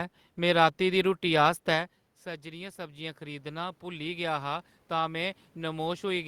में राती दी रुट्टी आस्तै सजरियां सब्जियां खरीदना भुल्ली गेआ हा तां में नमोश होई गेआ